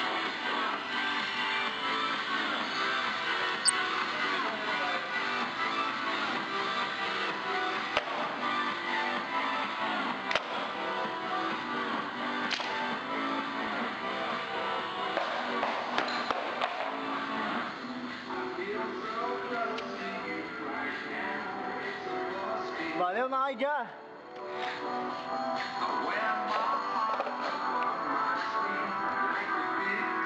Valeu, Nádia!